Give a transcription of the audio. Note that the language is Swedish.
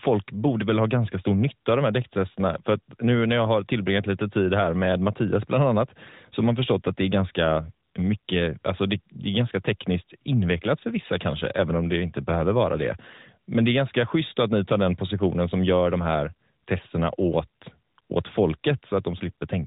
folk borde väl ha ganska stor nytta av de här däcktesterna. För att nu när jag har tillbringat lite tid här med Mattias bland annat, så har man förstått att det är ganska mycket, alltså det, det, är ganska tekniskt invecklat för vissa kanske, även om det inte behöver vara det. Men det är ganska schysst att ni tar den positionen som gör de här testerna åt åt folket så att de slipper tänka